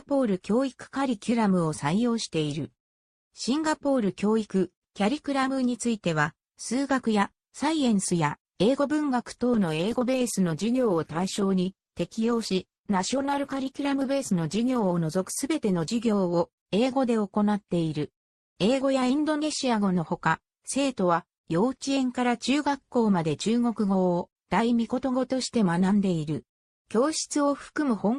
ポール教育カリキュラムを採用している。シンガポール教育キャリキュラムについては、数学やサイエンスや英語文学等の英語ベースの授業を対象に適用し、ナショナルカリキュラムベースの授業を除くすべての授業を英語で行っている。英語やインドネシア語のほか、生徒は幼稚園から中学校まで中国語を大二言語として学んでいる。教室を含む本